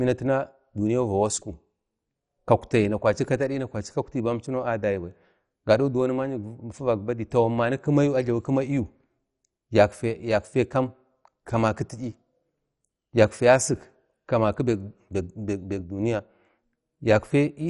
bina tanau duniya va wasku kauktai katadi əmdinau adagibai gado diwon fivak badai wassa tajlaba gina niyu tamaka bek jlim,i tatfe yasik